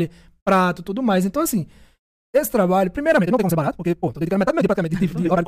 prato, tudo mais. Então, assim, esse trabalho, primeiramente, ele não tem como ser barato, porque, pô, tô dedicando metade do meu dia praticamente de, de, de horário